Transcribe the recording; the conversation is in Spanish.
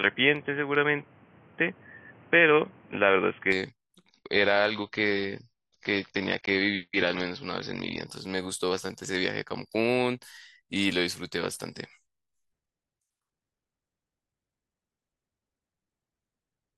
arrepiente seguramente, pero la verdad es que era algo que, que tenía que vivir al menos una vez en mi vida. Entonces me gustó bastante ese viaje a Cancún y lo disfruté bastante.